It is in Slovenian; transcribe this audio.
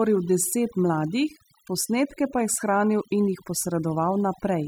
deset mladih, posnetke pa je shranil in jih posredoval naprej.